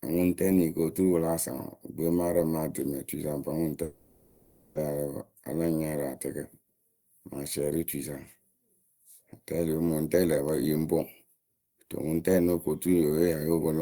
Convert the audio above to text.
aŋʊŋtɛniyǝ kɨ o turu wɨ láa saŋ wǝǝ gbemaarǝ mɨ ademɛtuyǝ sa vǝ́ ŋʊŋtɛyǝ ya lǝ́ǝ pǝ a la ŋ nya yɨ rɨ atɛɛkǝ mɨ asiɛrɩtuyǝ sa. Atɛlɩyǝ o mɨŋ ŋʊŋtɛ lǝǝ pǝ yɨ lɨŋ pɔŋ to ŋʊŋtɛ ŋ nóo kuŋ oturu ŋyǝ eyǝ we ya yóo poŋ